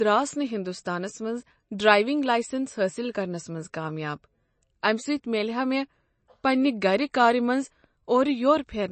دراس نہٕ ہندوستانس منٛز ڈرایونگ لایسنس حٲصل کرنس منز کامیاب۔ امہ سۭتۍ میلہ ہا مےٚ پننہ گرٕ کارِ منز اورم یور پھیرنچ